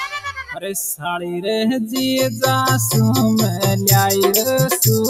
अरे साड़ी रह जी जासू में लाई रे